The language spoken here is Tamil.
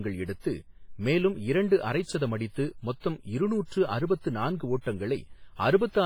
எடுத்து, மேலும் இரண்டு அரை சதம் அடித்து மொத்தம் இருநூற்று அறுபத்து நான்கு ஓட்டங்களை அறுபத்து